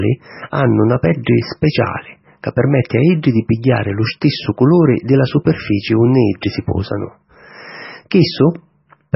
hannu na peddi speciali ca permetti a iddi di pigghiari lu stissu culuri di la superfici unni iddi si pòsanu. Chissu